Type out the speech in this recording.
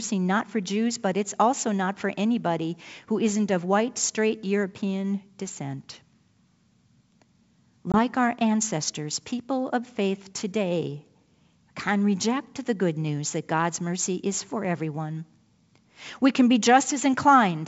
mercy not for Jews, but it's also not for anybody who isn't of white, straight European descent. Like our ancestors, people of faith today can reject the good news that God's mercy is for everyone. We can be just as inclined